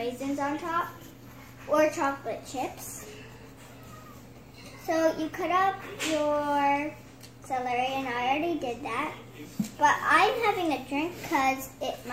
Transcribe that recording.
raisins on top or chocolate chips. So you cut up your celery did that. But I'm having a drink because